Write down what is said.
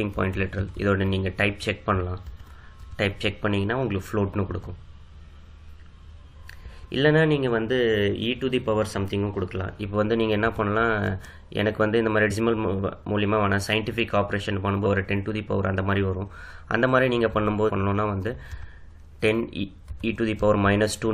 point literal இதோட நீங்கள் type check பண்ணலாம் டைப் செக் பண்ணிங்கன்னா உங்களுக்கு ஃப்ளோட்னு கொடுக்கும் இல்லைனா நீங்கள் வந்து இ டு தி பவர் சம்திங்கும் கொடுக்கலாம் இப்போ வந்து நீங்கள் என்ன பண்ணலாம் எனக்கு வந்து இந்த மாதிரி டெசிமல் மூலியமாக வேணாம் சயின்டிஃபிக் ஆப்ரேஷன் பண்ணும்போது power ten to the power அந்த மாதிரி வரும் அந்த மாதிரி நீங்கள் பண்ணும்போது பண்ணணுன்னா வந்து ten e to the power minus டூன்னு